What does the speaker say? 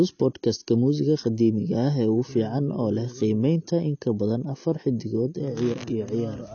podcast-ka muusiga qadiimiga ah ee ugu fiican oo leh qiimaynta in ka badan afar xiddigood iyo ciyaar